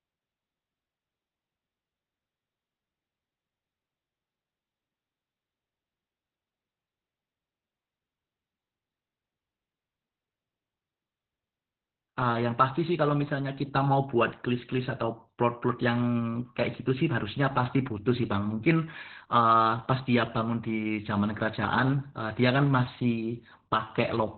Ah, yang pasti sih kalau misalnya kita mau buat klis-klis atau plot-plot yang kayak gitu sih harusnya pasti butuh sih Bang. Mungkin eh pas dia bangun di zaman kerajaan, eh, dia kan masih pakai logat